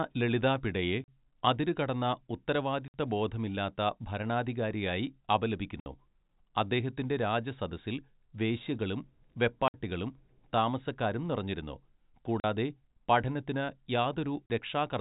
ലളിതാപിഡയെ അതിരുകടന്ന ഉത്തരവാദിത്തബോധമില്ലാത്ത ഭരണാധികാരിയായി അപലപിക്കുന്നു, അദ്ദേഹത്തിന്റെ രാജസദസ്സിൽ വേശ്യകളും വെപ്പാട്ടികളും താമസക്കാരും നിറഞ്ഞിരുന്നു, കൂടാതെ പഠനത്തിന് യാതൊരു